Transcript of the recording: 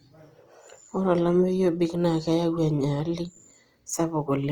ore olameyu obik naa keyau enyaali sapuk oleng